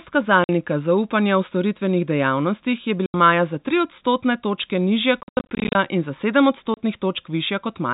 kazalnika zaupanja v storitvenih dejavnostih je bila maja za tri odstotne točke nižja kot aprila in za sedem odstotnih točk višja kot